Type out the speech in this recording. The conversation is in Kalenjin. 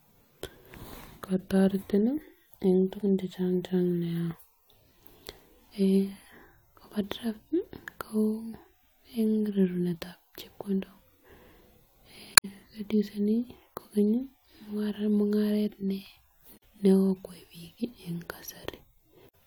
kotoretin nii en tukun che chang chang nia. Overdraft ko en rorunetab chepkondok reduceni kokeny mungaret nekokwai bik en kasari,